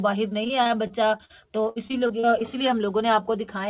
बाहर नहीं आया बच्चा तो इसी लोग इसीलिए हम लोगों ने आपको दिखाए